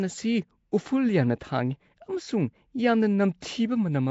ꯑꯁꯤ ꯎꯐꯨꯜ ꯌꯥꯝꯅ ꯊꯥꯡꯏ ꯑꯃꯁꯨꯡ ꯌꯥꯝꯅ ꯅꯝꯊꯤꯕ ꯃꯅꯝ